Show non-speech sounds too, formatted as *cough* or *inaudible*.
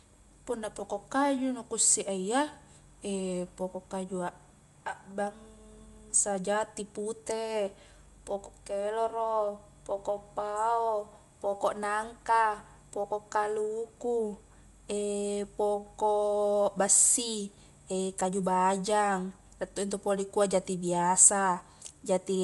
Punna poko kaju nu kusse a iya, *hesitation* poko kaju *hesitation* abangsa jati pute, pokok keloro, poko pao, poko nangka, poko kaluku, *hesitation* poko bassi, *hesitation* kaju bajang, rie ntu pole dikua jati biasa, jati